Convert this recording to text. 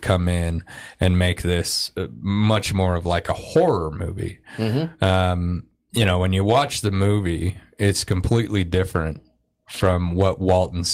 come in and make this uh, much more of like a horror movie. Mm-hmm. Um, you know, when you watch the movie, it's completely different from what Walton